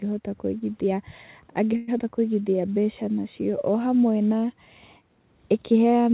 angĩhota kũigithia mbeca, kũigithia mbeca nacio. O hamwe na ĩkĩheana